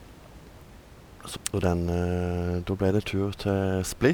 Så den da ble det tur til